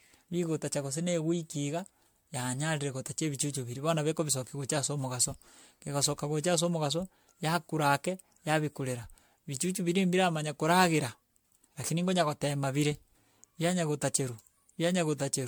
bigotacha gose na ewiki iga, yanyarire gotacha ebichuchu biria. Bono nabo ekobisokia gocha ase omogaso, kegosoka gocha ase omogaso, yakura ake, yabikurera bichuchu biria mbiramanya koragera rakini ngonya gotema bire, yanya gotacheru, yanya gotacheru,